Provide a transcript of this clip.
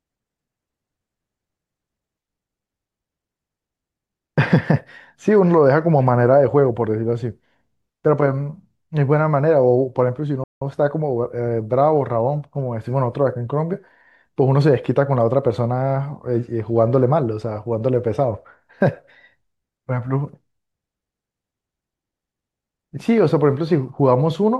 Sí, uno lo deja como manera de juego, por decirlo así. Pero pues es buena manera. O por ejemplo, si uno está como eh, bravo, rabón, como decimos nosotros acá en Colombia, pues uno se desquita con la otra persona eh, eh, jugándole mal, o sea, jugándole pesado. Por ejemplo, sí, o sea, por ejemplo, si jugamos uno,